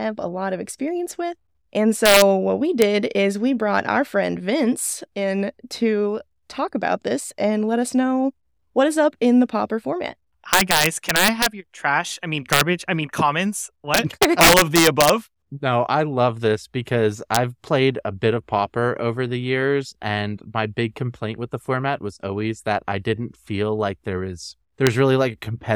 have a lot of experience with. And so, what we did is we brought our friend Vince in to talk about this and let us know what is up in the Pauper format. Hi, guys. Can I have your trash? I mean, garbage? I mean, comments? What? All of the above? No, I love this because I've played a bit of Pauper over the years, and my big complaint with the format was always that I didn't feel like there is there's really like a competitive